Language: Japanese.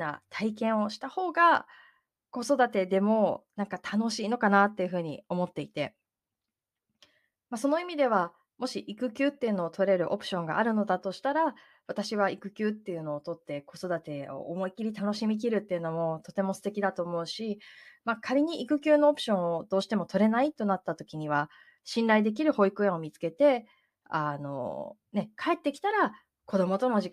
な体験をした方が子育てでもなんか楽しいのかなっていうふうに思っていて、まあ、その意味ではもし育休っていうのを取れるオプションがあるのだとしたら私は育休っていうのを取って子育てを思いっきり楽しみきるっていうのもとても素敵だと思うし、まあ、仮に育休のオプションをどうしても取れないとなった時には信頼できる保育園を見つけてあの、ね、帰ってきたら子供との時